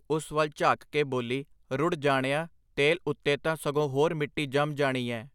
ਉਸ ਵੱਲ ਝਾਕ ਕੇ ਬੋਲੀ, ਰੁੜ੍ਹ ਜਾਣਿਆ, ਤੇਲ ਉੱਤੇ ਤਾਂ ਸਗੋਂ ਹੋਰ ਮਿੱਟੀ ਜੰਮ ਜਾਣੀ ਐਂ.